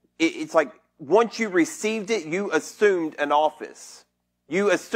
it's like once you received it, you assumed an office, you assumed